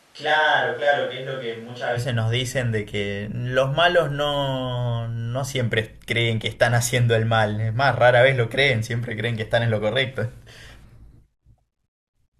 claro, claro, que es lo que muchas veces nos dicen de que los malos no, no siempre creen que están haciendo el mal, es más, rara vez lo creen, siempre creen que están en lo correcto.